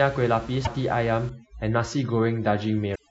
Kueh Lapis hati ayam and Nasi Goreng Daging Merah